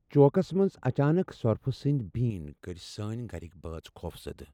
چوكس منز اچانك سۄرفہٕ سندۍ بیٖن كٔرۍ سٲنۍ گھرِکۍ بٲژ خوفزدٕ ۔